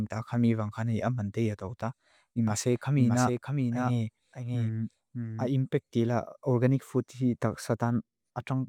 tá khamí vang kani ámban téi átóta. E má sé khamí ná ái ngé a impact tíla organic food tí tá xatán átángi,